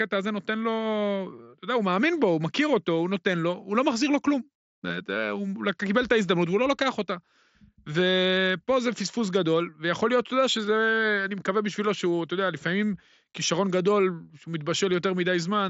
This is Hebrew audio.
בקטע הזה נותן לו, אתה יודע, הוא מאמין בו, הוא מכיר אותו, הוא נותן לו, הוא לא מחזיר לו כלום. הוא קיבל את ההזדמנות והוא לא לוקח אותה. ופה זה פספוס גדול, ויכול להיות, אתה יודע, שזה, אני מקווה בשבילו שהוא, אתה יודע, לפעמים כישרון גדול, שהוא מתבשל יותר מדי זמן,